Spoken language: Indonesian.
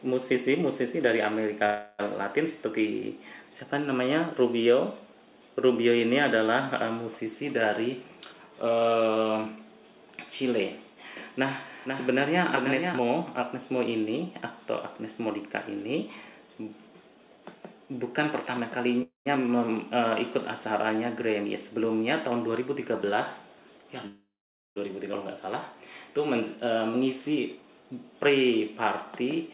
musisi-musisi dari Amerika Latin seperti siapa namanya Rubio. Rubio ini adalah uh, musisi dari uh, Chile. Nah, sebenarnya Agnes Mo, Agnes Mo ini atau Agnes Monica ini bukan pertama kalinya mem, uh, ikut acaranya Grammy. Sebelumnya tahun 2013, ya 2013 kalau nggak salah, itu men, uh, mengisi pre-party